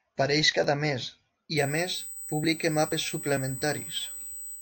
Pareix cada mes, i a més publica mapes suplementaris.